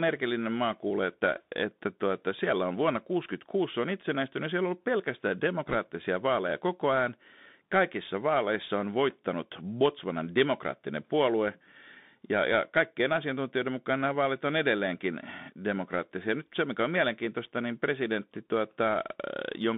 merkillinen maa kuule, että, että tuota, siellä on vuonna 1966, on itsenäistynyt, siellä on ollut pelkästään demokraattisia vaaleja koko ajan. Kaikissa vaaleissa on voittanut Botswanan demokraattinen puolue. Ja, ja kaikkien asiantuntijoiden mukaan nämä vaalit on edelleenkin demokraattisia. Nyt se, mikä on mielenkiintoista, niin presidentti, tuota, jonka